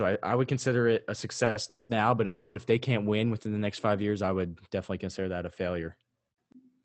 I, I would consider it a success now, but if they can't win within the next five years, I would definitely consider that a failure.